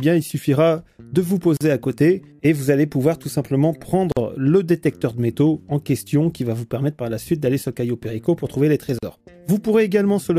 bien, il suffira de vous poser à côté et vous allez pouvoir tout simplement prendre le détecteur de métaux en question qui va vous permettre par la suite d'aller sur Cayo Perico pour trouver les trésors. Vous pourrez également sur le